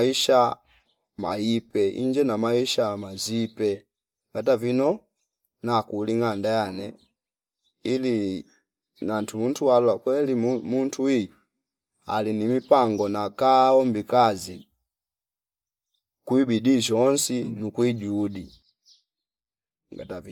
maisha maipe inje na maisha amazipe kata vino na kuli nganda yane ili nantu tumuntwa kweli mu- muntu wii alii ni mipango na kaombi kazi kwibidi shoonsi nukwi juhudi ngata